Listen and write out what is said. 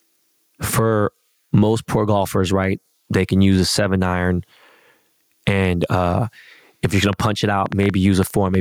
For most poor golfers, right, they can use a seven iron. And uh, if you're going to punch it out, maybe use a four, maybe